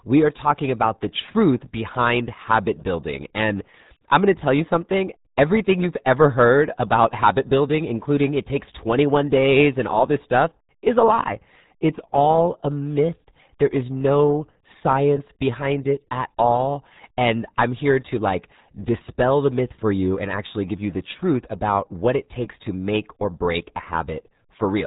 we are talking about the truth behind habit building. And I'm going to tell you something. Everything you've ever heard about habit building, including it takes 21 days and all this stuff, is a lie. It's all a myth there is no science behind it at all. And I'm here to like dispel the myth for you and actually give you the truth about what it takes to make or break a habit for real.